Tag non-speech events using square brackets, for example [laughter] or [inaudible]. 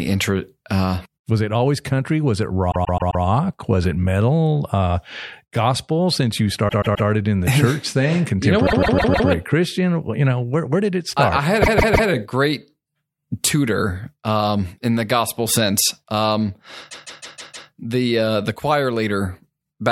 interested. Uh, was it always country? Was it rock? Was it metal? Uh, gospel since you started in the [laughs] church thing, contemporary you know Christian? You know, where, where did it start? I, I had a great tutor um, in the gospel sense. Um, the uh, the choir leader